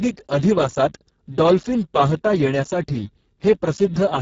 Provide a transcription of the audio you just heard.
अधिवासात डॉल्फिन पाहता येण्यासाठी हे प्रसिद्ध